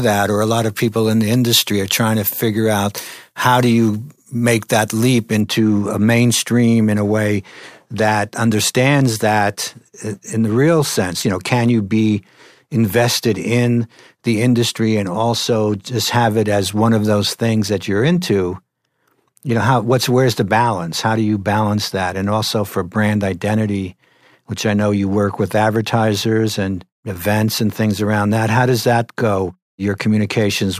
that, or a lot of people in the industry are trying to figure out how do you make that leap into a mainstream in a way that understands that in the real sense. You know, can you be invested in the industry and also just have it as one of those things that you're into? You know, how what's where's the balance? How do you balance that? And also for brand identity, which I know you work with advertisers and events and things around that. How does that go? your communications